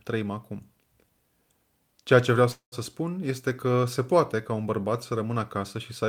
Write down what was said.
trăim acum. Ceea ce vreau să spun este că se poate ca un bărbat să rămână acasă și să